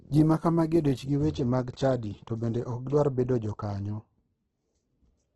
Ji makamagi odich gi weche mag chadi to bende ok gidwar bedo jokanyo.